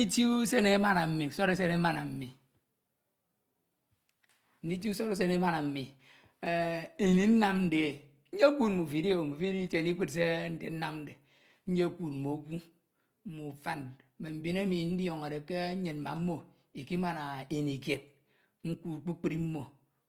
usen emana mmi, usọrọ usen emana mmi, nditi usọrọ usen emana mmi, enh Ini nnamde e, nyekud mmufo idi o, mmufo nnyuñ Idikiene Ikud se nnamde, nyekeed mm’owu, mm’ufan, mme mbin emi ndiọnọde ke nnyin ma mmo Ikimana ini keed nkud kpukpri mmo,